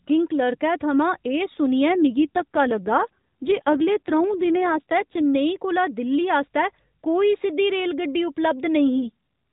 Booking क्लर्कै थमां एह् सुनियै मिगी धक्का लग्गा जे अगले त्र'ऊं दिनें आस्तै चेन्नई कोला दिल्ली आस्तै कोई सिद्धी रेलगड्डी उपलब्ध नेईं ही।